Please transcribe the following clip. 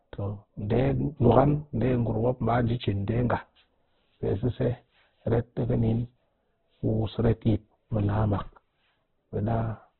to ɗuk'an a ngurum mop baa nji cin nde nga pe sese, ret di ki nin pus reyit mɨ laa mak. Ɓe da